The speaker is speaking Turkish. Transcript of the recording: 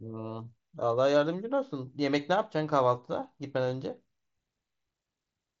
Aa, Allah yardımcın olsun. Yemek ne yapacaksın kahvaltıda gitmeden önce?